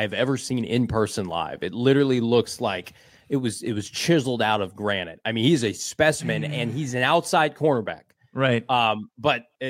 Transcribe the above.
I've ever seen in person live. It literally looks like it was it was chiseled out of granite. I mean, he's a specimen and mm. he's an outside cornerback. Right. Um, but uh,